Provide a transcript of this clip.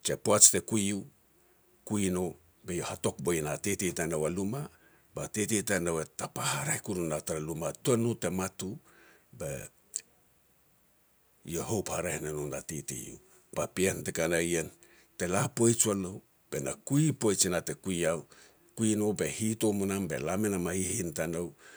jia poaj te kui u, kui no be iau hatok boi na titi tanou a luma, ba titi tanou e tapa hareah kuru na tara luma tuan no te mat u. Be eiau houp haraeh ne no na titi u. Ba pean te ka na ien, te la poij wa lou, be na kui poij na te kui eiau, kui no be hitom o nam, be la me nam a hihin tanou,